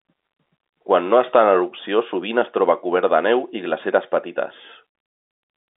Quan no està en erupció sovint es troba cobert de neu i glaceres petites.